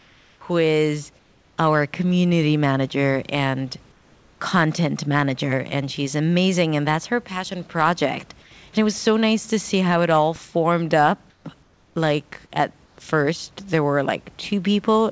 who is our community manager and content manager. And she's amazing. And that's her passion project. And it was so nice to see how it all formed up. Like at first, there were like two people,